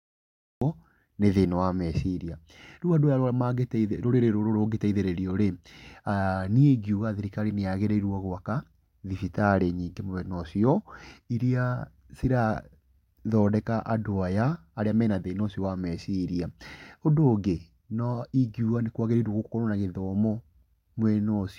mahĩirwo nĩ thĩna wa meciria. Rĩu ũria rũrĩrĩ rũrũ rũngĩteithĩrĩrio rĩ, niĩ inguga thirikari nĩ yagĩrĩirwo gwaka tibitarĩ nyingĩ mwena ũcio, irĩa cirathondeka andũ aya arĩa mena thĩna wa meciria. Ũndũ ũngĩ, no, inguga nĩ kwagĩrĩirwo gũkorwo na gĩthomo mwena ũcio,